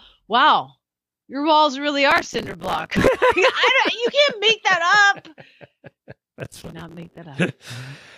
wow, your walls really are cinder block. you can't make that up. That's funny. Not make that up.